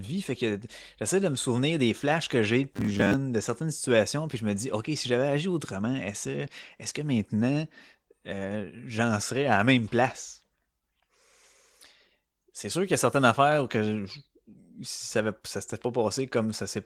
vie. Fait que j'essaie de me souvenir des flashs que j'ai plus jeune, de certaines situations, puis je me dis, OK, si j'avais agi autrement, est-ce que maintenant, j'en serais à la même place? c'est sûr qu'il y a certaines affaires que si ça ne s'était pas passé comme ça s'est